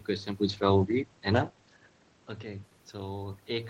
question पूछ रहा हूँ भी है ना ओके सो एक